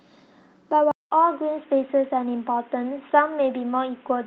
but while all green spaces are important some may be more equal than